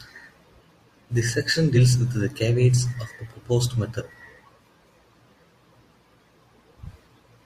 This section deals with the caveats of the proposed method.